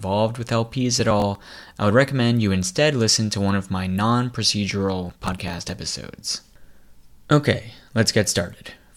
involved with LPs at all, I would recommend you instead listen to one of my non procedural podcast episodes. Okay, let's get started.